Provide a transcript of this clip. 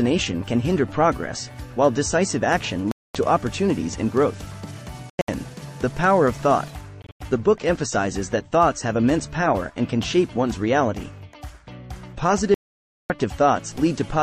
can hinder progress, while decisive action to opportunities and growth. 10. The power of thought the book emphasizes that thoughts have immense power and can shape one's reality. Positive constructive thoughts lead to